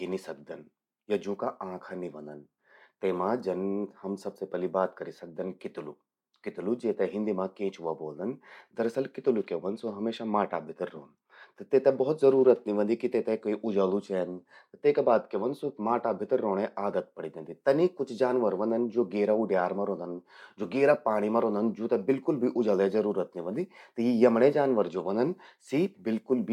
नि सकदन। तेमा जन हम सबसे पलि बात करि सकदन कितलु। कितलु जेते हिन्दी मां केंचुआ ब्वोलदन। दरअसल, कितलु क्या व्हंद, स्वो हमेशा माटा भितर रौंद। त तेते भौत जरूरत नि ह्वोंदि कि तेते क्वे उजलु चेंद। त तेका बाद क्या ह्वंद कि तेते माटा भीतर रौंणे आदत पण जांदि। तनि कुछ जानवर ह्वोंदन, जो गेरा उड्यार मां रौंदन, ज्वो गेरा पाणि मां रौंदन, जूंते बिलकुल भी उजल़े जरूरत नि ह्वोंदि। त यमण्यें जानवर ज्वो ह्वोंदन, सि बिल्कुल